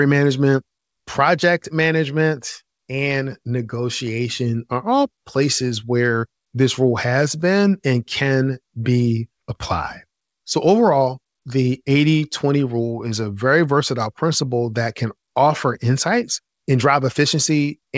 management, project management, and negotiation are all places where this rule has been and can be applied. So, overall, the 80 20 rule is a very versatile principle that can offer insights and drive efficiency